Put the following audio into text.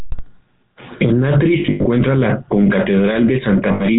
En Atri se encuentra la concatedral de Santa María